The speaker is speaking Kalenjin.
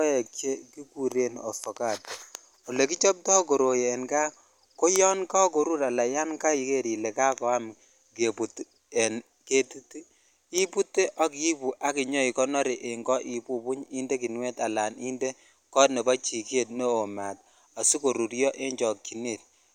lokoek che kikuren olekichop toi koroi en kaa ko yon kakorur ala yan koiger ile kokwam kebut en getit ibute akak ibu ak inyoikonoren koo ibubuny en kinuet ala kot nebo chiget neo maat sikoruryo en chokchinet